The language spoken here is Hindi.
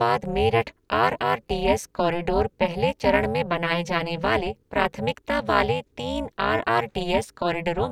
Meerut R R T S corridor पहले चरण में बनाए जाने वाले प्राथमिकता वाले तीन आर आर टी एस कॉरिडोरों